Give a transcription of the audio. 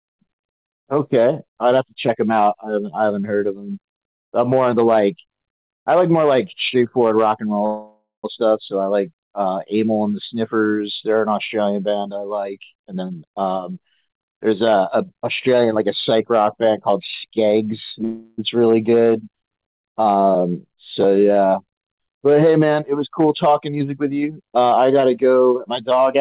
Okay, I'd have to check them out. I haven't, I haven't heard of them. I'm more into like, I like more like straightforward rock and roll stuff. So I like uh, Amyl and the Sniffers. They're an Australian band I like. And then um, There's a, a Australian like a psych rock band called Skegs. It's really good. Um, so yeah. But hey man, it was cool talking music with you. Uh, I gotta go let my dog